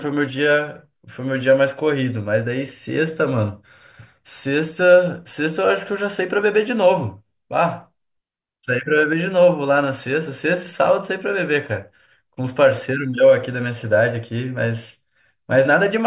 foi meu dia, foi meu dia mais corrido, mas daí sexta, mano. Sexta, sexta eu acho que eu já saí para beber de novo. Ah, Saí pra beber de novo lá na sexta. Sexta e sábado saí pra beber, cara. Com uns parceiros meus aqui da minha cidade aqui, mas, mas nada